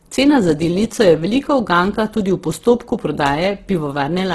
Cena za delnico je velika uganka tudi v postopku prodaje Pivovarne